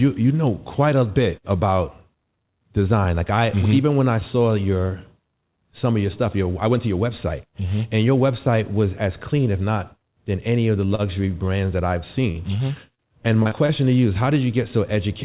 you you know quite a bit about design. Like I mm-hmm. even when I saw your some of your stuff, your I went to your website, mm-hmm. and your website was as clean, if not than any of the luxury brands that I've seen. Mm-hmm. And my question to you is how did you get so educated